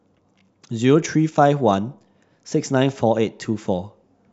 zero three five one six nine four eight two four